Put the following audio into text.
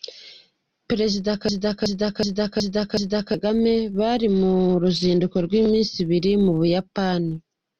Perezida Kagame bari mu ruzinduko rw’iminsi ibiri mu Buyapani.